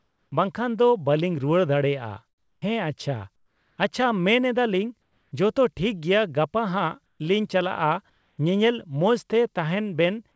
ᱵᱟᱠᱷᱟᱡ ᱫᱚ ᱵᱟᱞᱤᱝ ᱨᱩᱣᱟᱹᱲ ᱫᱟᱲᱮᱭᱟᱜᱼᱟ ᱾ ᱦᱮᱸ ᱟᱪᱪᱷᱟ ᱟᱪᱪᱷᱟ ᱢᱮᱱ ᱮᱫᱟᱞᱤᱝ ᱡᱚᱛᱚ ᱴᱷᱤᱠ ᱜᱮᱭᱟ ᱜᱟᱯᱟ ᱦᱟᱸᱜ ᱞᱤᱧ ᱪᱟᱞᱟᱜᱼᱟ ᱧᱮᱧᱮᱞ ᱢᱚᱸᱡᱽ ᱛᱮ ᱛᱟᱦᱮᱸᱱ ᱵᱮᱱ